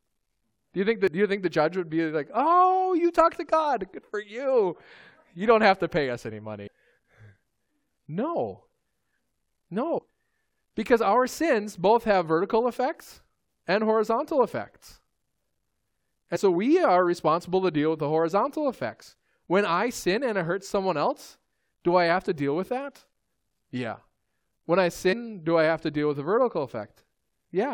Do you think that do you think the judge would be like, "Oh, you talk to God. Good for you. You don't have to pay us any money." No. No. Because our sins both have vertical effects and horizontal effects. And so we are responsible to deal with the horizontal effects. When I sin and it hurts someone else, do I have to deal with that? Yeah. When I sin, do I have to deal with the vertical effect? Yeah.